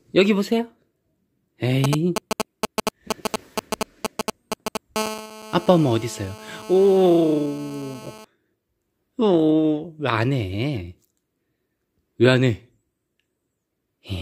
여기 보세요. 에이. 아빠 엄마 어디 있어요? 오. 오. 어, 왜안 해? 왜 안 해?